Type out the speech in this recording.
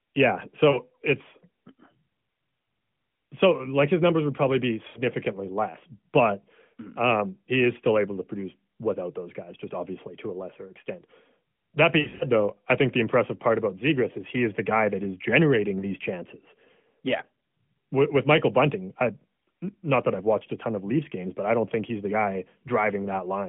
yeah, so it's so like his numbers would probably be significantly less, but mm. um, he is still able to produce without those guys, just obviously to a lesser extent. That being said, though, I think the impressive part about Zegras is he is the guy that is generating these chances. Yeah. With, with Michael Bunting, I, not that I've watched a ton of Leafs games, but I don't think he's the guy driving that line.